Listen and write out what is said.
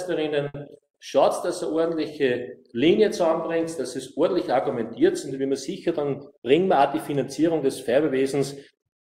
Bürgermeisterinnen, schaut, dass ihr ordentliche Linie zusammenbringt, dass es ordentlich argumentiert und wie man sicher, dann bringen wir auch die Finanzierung des Feuerwehrwesens